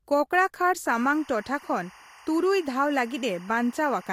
ᱠᱚᱠᱲᱟᱠᱷᱟᱲ ᱥᱟᱢᱟᱝ ᱴᱚᱴᱷᱟ ᱠᱷᱚᱱ ᱛᱩᱨᱩᱭ ᱫᱷᱟᱣ ᱞᱟ.ᱜᱤᱫ ᱮ ᱵᱟᱪᱱᱟᱣ